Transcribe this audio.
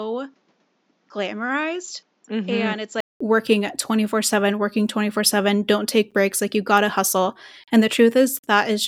glamorized. Mm-hmm. And it's like working 24 7, working 24 7, don't take breaks. Like, you got to hustle. And the truth is, that is